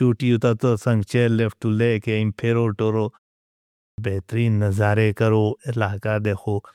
چوٹی اُتار دے سنگ چیئر لے پھٹ لیک اینپھیرو ٹورو بہترین نظارے کرو علاقے دے ہو